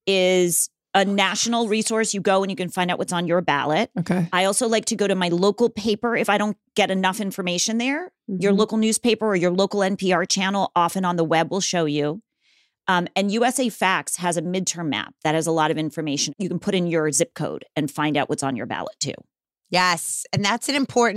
is a national resource. You go and you can find out what's on your ballot. Okay. I also like to go to my local paper if I don't get enough information there. Mm-hmm. Your local newspaper or your local NPR channel, often on the web, will show you. Um, and USA Facts has a midterm map that has a lot of information. You can put in your zip code and find out what's on your ballot too. Yes. And that's an important